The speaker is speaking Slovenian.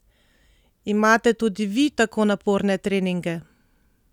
Imate tudi vi tako naporne treninge?